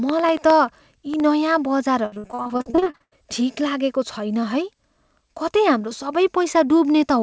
मलाई त यी नयाँ बजारहरूको अवस्था ठिक लागेको छैन है। कतै हाम्रो सबै पैसा डुब्ने त